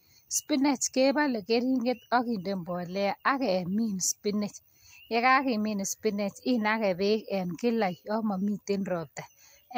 Spinach kebale keringet akinde mbolea akemin spinach, yekakemin spinach inage peek kila ya mamite ropta.